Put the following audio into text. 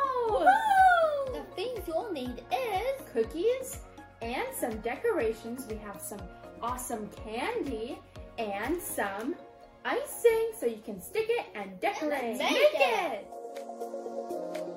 house! The things you'll need is cookies and some decorations. We have some awesome candy and some icing so you can stick it and decorate. And make, make it. it.